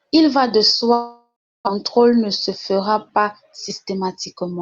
Il va de soi contrôle ne se fera pas systématiquement.